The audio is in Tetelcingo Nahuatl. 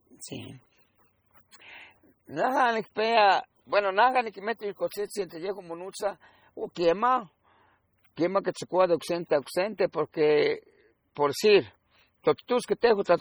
Neja nicpia bueno neja niquimita ocuilseseh tlen yeha monotzah o quemah quemah quitzicouah de sente ocsete porque pordecir tla tusqueh tlan